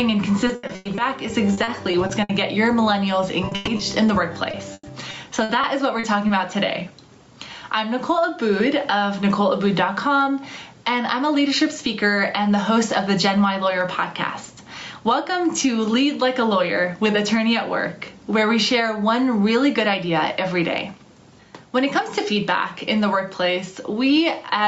and consistent feedback is exactly what's gonna get your millennials engaged in the workplace. So that is what we're talking about today. I'm Nicole Abood of NicoleAbood.com, and I'm a leadership speaker and the host of the Gen Y Lawyer podcast. Welcome to Lead Like a Lawyer with Attorney at Work, where we share one really good idea every day. When it comes to feedback in the workplace, we as